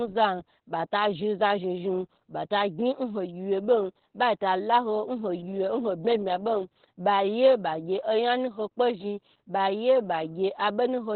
n zhan bata zhin za zhin zhin bata gnyi n ho gyiwyi bo bata laho n hogyiwyi n hobmya bmyabon baye bagyi onye nu hokpo zhin baye bagye onye nu